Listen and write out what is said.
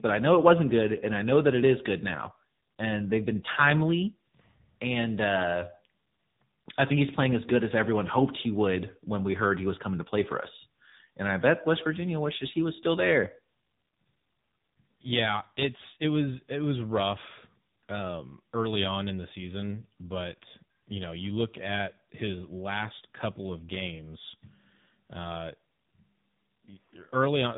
but I know it wasn't good, and I know that it is good now. And they've been timely, and uh, I think he's playing as good as everyone hoped he would when we heard he was coming to play for us and I bet West Virginia wishes he was still there. Yeah, it's it was it was rough um, early on in the season, but you know you look at his last couple of games. Uh, early on